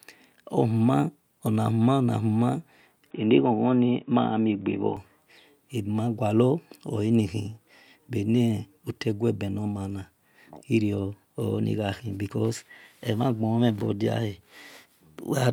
ona huma ona hu. a na ghon ghon ni ma gha miegbe bhor ebi. agualor ole nikhi bhene ole guebe nor mana eerio oni gha khi because emhan ghon or mhn bordia he wegha